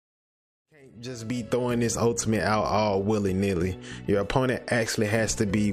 to that you can't just be throwing this ultimate out all willy-nilly. Your opponent actually has to be